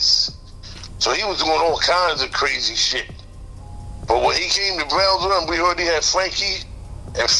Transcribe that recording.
so he was doing all kinds of crazy shit. But when he came to Brownsville, we heard he had Frankie, and